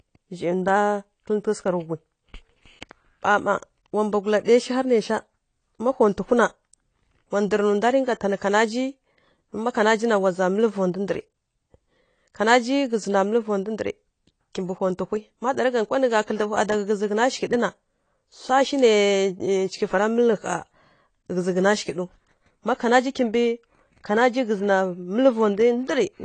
zhai ndwa kǝntǝghǝ sǝgha rǝ ghui ƙha ma wa mbwagula ɗai shi har naisha ma kontǝhu na wa ndǝrǝ nǝ ndwa dinga ta nǝ kanaji, ma kanaji na wa za mǝlǝ vaw ndu ndǝrǝ, kanaji ghǝzǝ na mǝlǝ vondu ndǝrǝ kimbǝ kontǝhwi, ma ɗarǝ gha na nkwai nǝ gha ƙhǝdlǝɓǝ ƙha daga ghǝzǝ ghǝna shighǝɗǝ na swa shi nai cighǝfara mǝlǝ kha ghǝzǝ ghǝna shighǝɗǝw ma kanaji kimbǝ, kanaji ghǝzǝ na mǝlǝ vondwi ndǝrǝ nǝ